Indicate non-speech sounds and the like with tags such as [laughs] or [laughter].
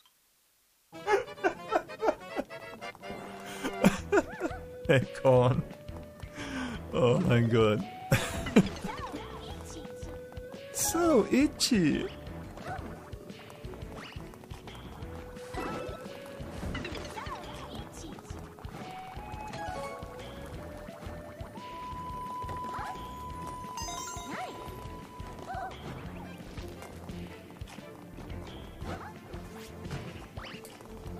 Acorn. Oh my God. [laughs] so itchy.